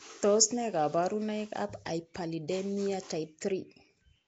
Tos ne kabarunoik ab hyperlipidemia type 3?